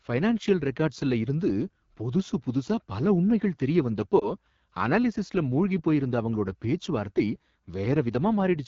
Financial ரெக்கார்ட்ஸ்ல இருந்து புதுசு புதுசா பல உண்மைகள் தெரிய வந்தப்போ, அனாலிசிஸ்ல மூழ்கிப் போயிருந்த அவங்களோட பேச்சுவார்த்தை வேற விதமா மாறிடுச்சு.